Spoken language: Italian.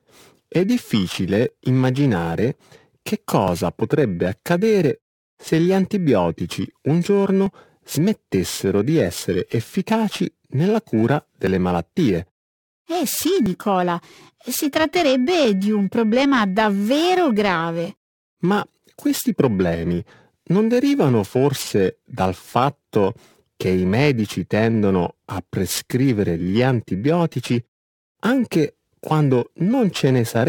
È difficile immaginare che cosa potrebbe accadere se gli antibiotici un giorno smettessero di essere efficaci nella cura delle malattie. Eh sì, Nicola, si tratterebbe di un problema davvero grave. Ma questi problemi non derivano forse dal fatto che i medici tendono a prescrivere gli antibiotici anche quando non ce ne